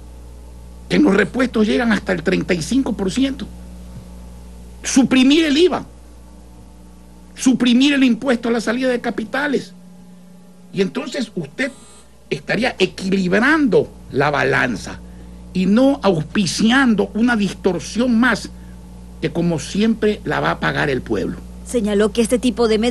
que en los repuestos llegan hasta el 35%, suprimir el IVA, suprimir el impuesto a la salida de capitales. Y entonces usted estaría equilibrando la balanza y no auspiciando una distorsión más que como siempre la va a pagar el pueblo. Señaló que este tipo de